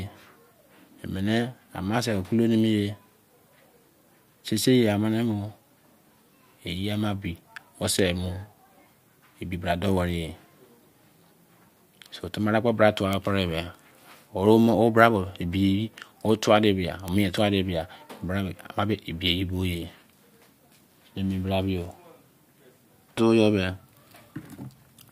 ama sei kuli mene yeh sisi ye ye ani bi ebi bra dowe ye so tamara bra tua pere beh o bra bo bo mie fua ebi ye bo ye ye ke mi bra bea